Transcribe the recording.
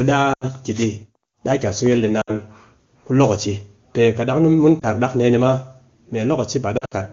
daa ki dɨ. daa ki a so yil dɨ yi naan ku lokaci pe kat dang ni mu wul tar dak dee ni ma, mee lokaci baa daa kat